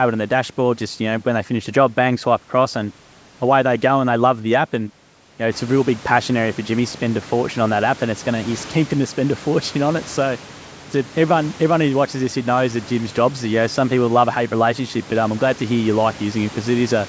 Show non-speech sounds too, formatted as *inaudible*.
have it on their dashboard. Just you know, when they finish the job, bang, swipe across, and away they go, and they love the app. And you know, it's a real big passion area for Jimmy. Spend a fortune on that app, and it's gonna he's *laughs* keeping to spend a fortune on it. So, everyone everyone who watches this who knows that Jim's jobs. You know, some people love a hate relationship, but um, I'm glad to hear you like using it because it is a